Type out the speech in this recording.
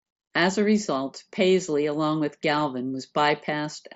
As a result, Paisley, along with Galvin, was bypassed